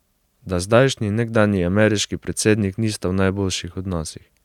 da zdajšnji in nekdanji ameriški predsednik nista v najboljših odnosih.